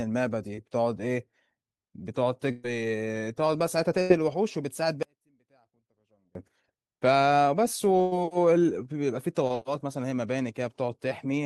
المابا دي بتقعد ايه بتقعد تجري تقعد بقى ساعتها تقتل الوحوش وبتساعد باقي فبس و- وال- بيبقى في طوارات مثلا هي مباني كده بتقعد تحمي